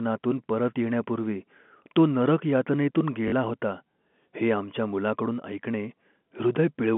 परत येण्यापूर्वी तो नरक यातनेतून गेला होता हे आमच्या मुलाकडून ऐकणे हृदय